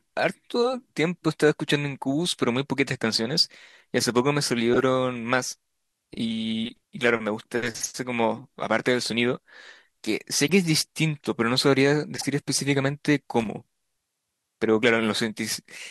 harto tiempo estaba escuchando Incubus, pero muy poquitas canciones, y hace poco me salieron más. Y, y claro, me gusta ese como, aparte del sonido, que sé que es distinto, pero no sabría decir específicamente cómo. Pero claro, en los sintis-